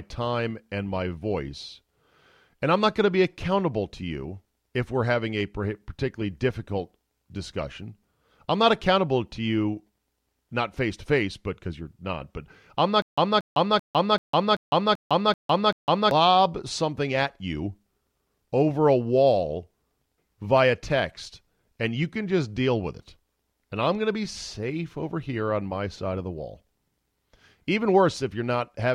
time and my voice. And I'm not going to be accountable to you if we're having a particularly difficult discussion. I'm not accountable to you, not face to face, but because you're not, but I'm not lob something at you over a wall via text, and you can just deal with it. And I'm going to be safe over here on my side of the wall. Even worse, if you're not having